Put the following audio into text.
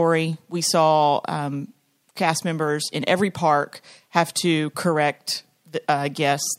We saw um, cast members in every park have to correct the, uh, guests.